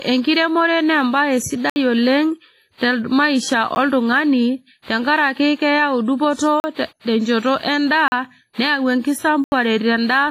enkiremore na ebae sidai oleng' temaisha oltung'ani, tenkaraki keyau dupoto tenchoto endaa, neyau enkisambuare tendaa